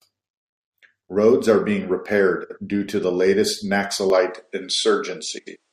Roads are being repaired due to latest Naxilite insurgency.